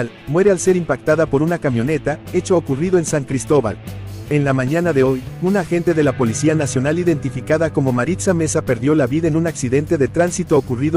muere al ser impactada por una camioneta, hecho ocurrido en San Cristóbal. En la mañana de hoy, un agente de la Policía Nacional identificada como Maritza Mesa perdió la vida en un accidente de tránsito ocurrido